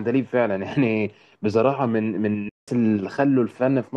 العندليب فعلا يعني بصراحة من من الناس اللي خلوا الفن في